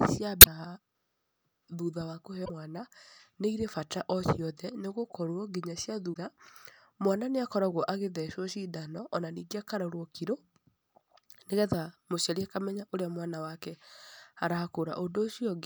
cia na thutha wa kũheeo mwana, nĩ irĩ bata o ciothe. Nĩgũkorwo nginya cia thutha, mwana nĩ akoragwo agĩthecwo cindan, ona ningĩ akarorwo kiro, nĩgetha mũciari akamenya ũrĩa mwana wake arakũra. Ũndũ ũcio ũngĩ,